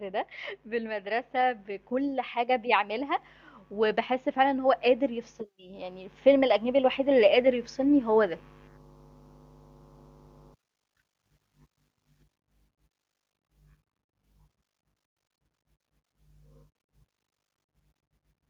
ده بالمدرسة بكل حاجة بيعملها وبحس فعلا إن هو قادر يفصلني يعني الفيلم الأجنبي الوحيد اللي قادر يفصلني هو ده